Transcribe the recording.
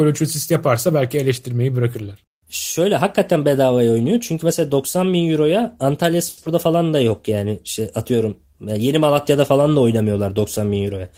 gol 3 asist yaparsa belki eleştirmeyi bırakırlar. Şöyle hakikaten bedavaya oynuyor. Çünkü mesela 90 bin euroya Antalya Spor'da falan da yok yani. İşte atıyorum Yeni Malatya'da falan da oynamıyorlar 90 bin euroya.